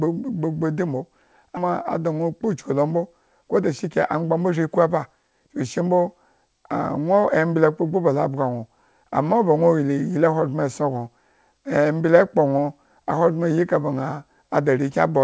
gbugbu adi mbo, kuma ada kpu uchuku lo mbo, ko dashike angba mbo mbo shri iku aba, chuku shi mbo e embele kpogbu bala bga nwo. Amma ba nwo wola iyli ahogbren esson gno, embele kpo nwo ahogbren ayi kaba da are kyenba